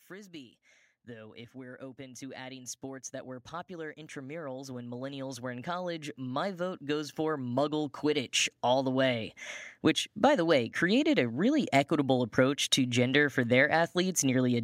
frisbee. Though, if we're open to adding sports that were popular intramurals when millennials were in college, my vote goes for Muggle Quidditch all the way. Which, by the way, created a really equitable approach to gender for their athletes nearly a